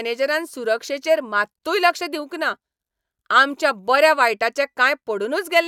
मॅनेजरान सुरक्षेचेर मात्तूय लक्ष दिवंक ना. आमच्या बऱ्या वायटाचें कांय पडूनुच गेल्लें